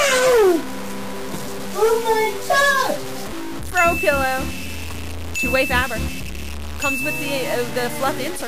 throw pillow. Two-way fabric. Comes with the, uh, the fluff insert.